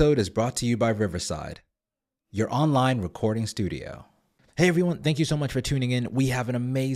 is brought to you by Riverside, your online recording studio. Hey everyone, thank you so much for tuning in. We have an amazing